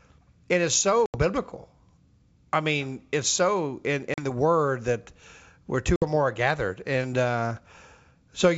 It is so biblical. I mean, it's so in, in word that where two or more are gathered. And uh, so, you